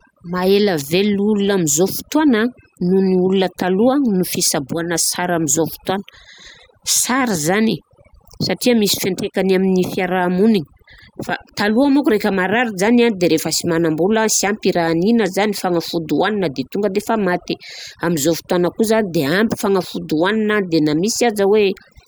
Mahela velo olona amizao fotoagna an noho ny olona taloha noho ny fisaboana sara am'zô fotoagna, sara zany e, satria misy fiantraikany amin'ny fiaraha-mony fa taloha manko raika zany an de refa sy manam-bola, sy ampy i raha hanina zany an i fanafody hoanina de tonga defa maty, am'zô fotoagna kosa de ampy fanafody hoanina de na misy aza hoe